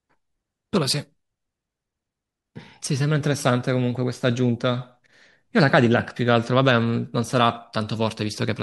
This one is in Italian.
Però sì. Sì, sembra interessante comunque questa aggiunta. Io la Cadillac più che altro, vabbè, mh, non sarà tanto forte visto che